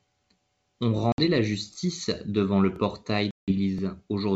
On rendait la justice devant le portail de l'église aujourd'hui